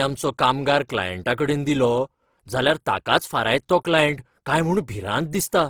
आमचो कामगार क्लायंटाकडेन दिलो जाल्यार ताकाच फारायत तो क्लायंट काय म्हूण भिरांत दिसता.